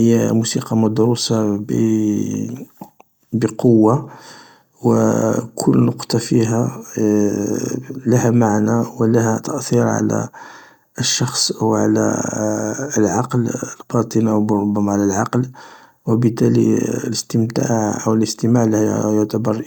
موسيقى مدروسة بقوة و كل نقطة فيها لها معنى و لها تأثير على الشخص أو على العقل الباطن أو ربما على العقل و بالتالي الاستمتاع أو الاستماع لها يعتبر